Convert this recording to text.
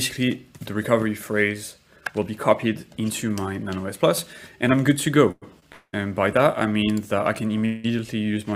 basically the recovery phrase will be copied into my NanoS Plus and I'm good to go. And by that, I mean that I can immediately use my